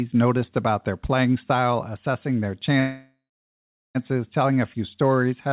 he's noticed about their playing style, assessing their chances, telling a few stories,